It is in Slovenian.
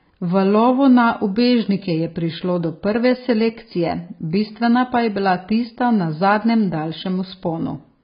V lovu na ubežnike je prišlo do prve selekcije, bistvena pa je bila tista na zadnjem daljšem vzponu.